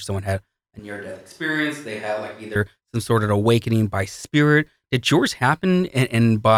someone had a near death experience, they had like either some sort of awakening by spirit. Did yours happen and, and